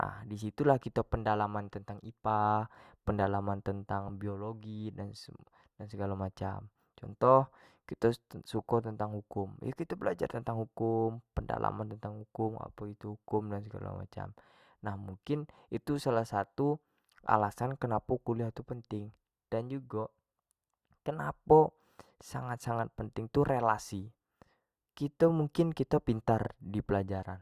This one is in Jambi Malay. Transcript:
nah di situ lah kito pendalaman tentan ipa, pendalaman tentang biologi dan segalo macam, contoh kito suko tentang hukum, iyo kito belajar tentang hukum, tentang pedalaman tentang hukum, apo itu hukum dan segalo macam, nah mungkin itu salah satu alas an kenapo kuliah tu penting dan jugo kenapo sangat-sangat penting relasi kito mungkin kito pintar di pelajaran